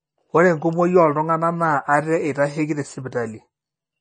ore enkumoi ooltung'anak naa ate eitasheiki te sipitali